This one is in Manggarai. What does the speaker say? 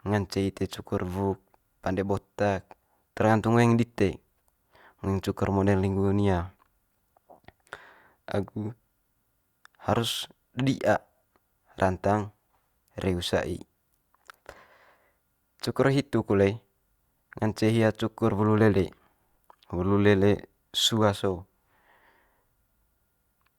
ngance ite cukur wuk, pande botak tergantung ngoeng dite ngoeng cukur model nia agu harus di'a rantang reu sa'i. Cukur hitu kole ngance hia cukur wulu lele, wulu lele sua so'o.